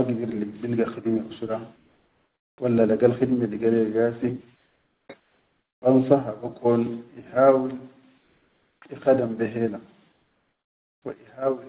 gidir bilga khidime liga usura walla lagal khidime liga le gasi, bansaha be kan ihawil ikhadam be hela, wa ihawil